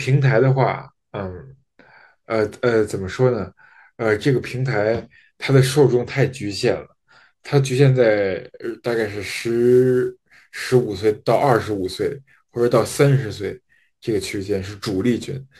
平台的话，嗯，呃呃，怎么说呢？呃，这个平台它的受众太局限了，它局限在呃大概是十十五岁到二十五岁，或者到三十岁这个区间是主力军。